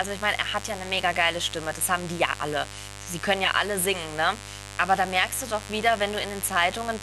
also ich meine, er hat ja eine mega geile Stimme, das haben die ja alle. Sie können ja alle singen, ne? Aber da merkst du doch wieder, wenn du in den Zeitungen